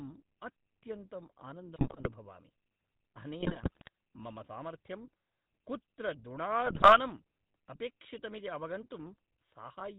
अत्यन्तं आनन्दम् अनुभवामि। अनेन मम सामर्थ्यं, कुत्र दुणाधानं अपेक्षितमिति अवगन्तुं साहाय्यं